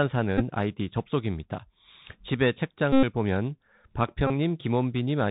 일산사는 아이디 접속입니다. 집에 책장을 보면 박평님, 김원비님